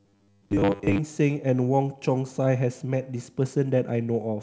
Teo Eng Seng and Wong Chong Sai has met this person that I know